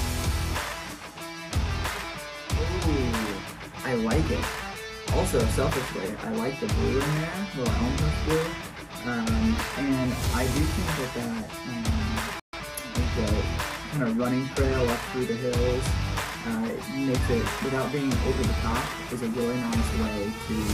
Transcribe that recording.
like it. Also, selfishly, I like the blue in there, little Elmhurst blue. Um, and I do think that that, um, the kind of running trail up through the hills uh, makes it, without being over the top, is a really nice way to